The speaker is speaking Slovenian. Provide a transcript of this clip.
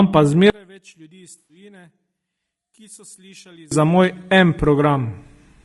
pa zmeraj več ljudi iz tujine, ki so slišali za moj M program.